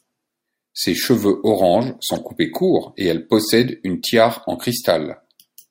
Ses cheveux orange sont coupés court et elle possède une tiare en cristal.